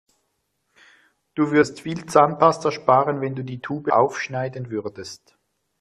Du würdest viel Zahnpasta sparen, wenn du die Tube aufschneiden würdest.